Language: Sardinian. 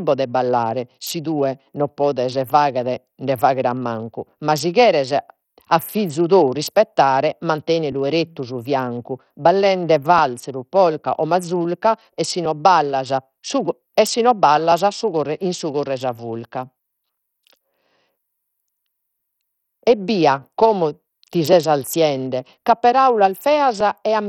de ballare, si tue non podes faghere, nde fagher a mancu, ma si cheres a fizu tou rispettare muntenelu 'erettu su fiancu ballende valzaru, polka o masurca, e si non ballas su e si no ballas su in su corru 'e sa furca. 'Ebbia, como ti che ses arzende, ca paraulas feas e a